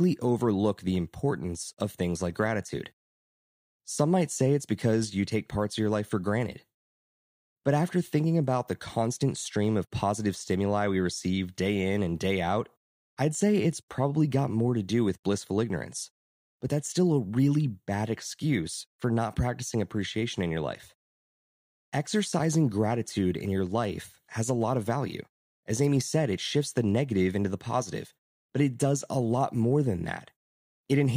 overlook the importance of things like gratitude. Some might say it's because you take parts of your life for granted. But after thinking about the constant stream of positive stimuli we receive day in and day out, I'd say it's probably got more to do with blissful ignorance. But that's still a really bad excuse for not practicing appreciation in your life. Exercising gratitude in your life has a lot of value. As Amy said, it shifts the negative into the positive, but it does a lot more than that. It